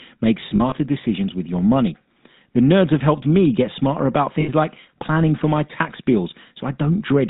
make smarter decisions with your money. The nerds have helped me get smarter about things like planning for my tax bills so I don't dread